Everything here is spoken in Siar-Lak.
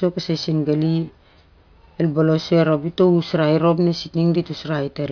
kasai sen gali el bolos soi a rop to usrai amun e sitning.